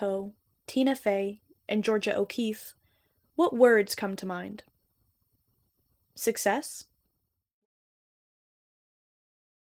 Poe, Tina Fey, and Georgia O'Keeffe, what words come to mind? Success? Wealth? Fame?